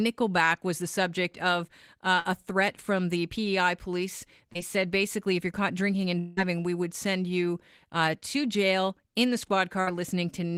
Nickelback was the subject of uh, a threat from the PEI police. They said basically, if you're caught drinking and driving, we would send you uh, to jail in the squad car listening to